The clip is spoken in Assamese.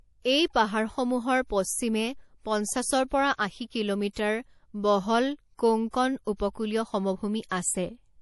এই পাহাৰসমূহৰ পশ্চিমে পঞ্চাছৰ পৰা আশী কিলোমিটাৰ বহল কোংকণ উপকূলীয় সমভূমি আছে।